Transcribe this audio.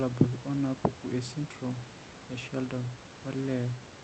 onaapuku esindirom esheldon olee